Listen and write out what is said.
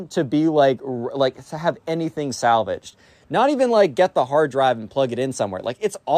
to be like like to have anything salvaged. Not even like get the hard drive and plug it in somewhere. Like it's all